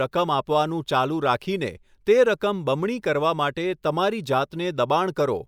રકમ આપવાનું ચાલુ રાખીને તે રકમ બમણી કરવા માટે તમારી જાતને દબાણ કરો,